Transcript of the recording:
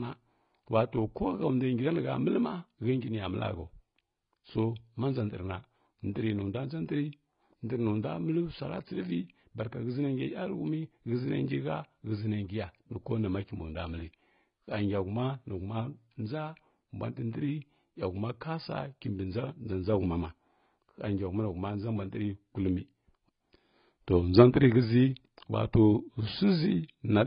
wato kohəndua ngira nihə məlima həngi niya məla hau so ma nʒa ndrna ndri nundua nja ndri, ndənundua məlisua ratsirivi barha ghəʒinangu yaruhumi ghəʒi ne ngi hə ghəʒ ne ngiya ni konama kimbundua məli hə nga huma nihuma nʒa mba nɗindri eha huma kasa kimbi nʒa nəa nʒahumuma hə nga huma kasa kimbi nʒa nəa nʒahumuma hə nga huma ni huma nʒa mbula ndri kullumi to nʒa ndri ghəʒi wato suiʒi nari